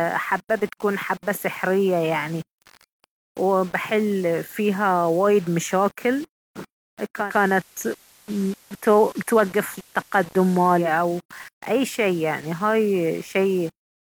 الحبة بتكون حبة سحرية يعني وبحل فيها وايد مشاكل كانت بتوقف التقدم مالي أو أي شي يعني هاي شي